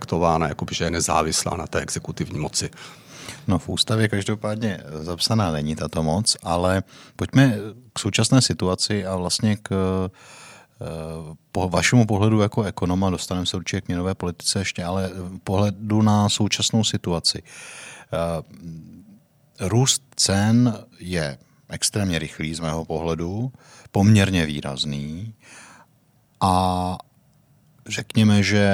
respektována, jakoby, že je nezávislá na té exekutivní moci. No v ústavě každopádně zapsaná není tato moc, ale pojďme k současné situaci a vlastně k eh, po vašemu pohledu jako ekonoma, dostaneme se určitě k měnové politice ještě, ale pohledu na současnou situaci. Eh, růst cen je extrémně rychlý z mého pohledu, poměrně výrazný a Řekněme, že,